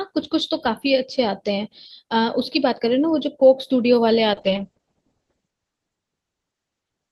कुछ कुछ तो काफी अच्छे आते हैं अ, उसकी बात करें ना वो जो कोक स्टूडियो वाले आते हैं